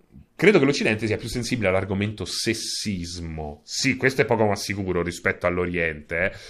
credo che l'Occidente sia più sensibile all'argomento sessismo. Sì, questo è poco ma sicuro rispetto all'Oriente, eh.